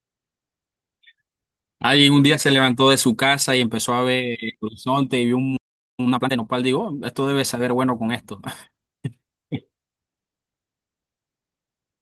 Alguien un día se levantó de su casa y empezó a ver el horizonte y vio un- una planta de nopal. Digo, "Oh, esto debe saber bueno con esto.